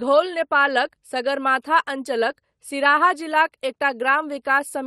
जिघौल नेपालक सगरमाथा अञ्चलक सिराहा जिलाक एकटा ग्राम विकास